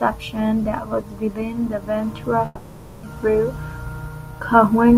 exception that was within the Ventura through Cahuenga